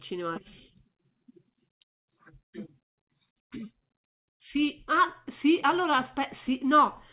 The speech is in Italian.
cinema sì, ah, sì, allora aspe sì, no.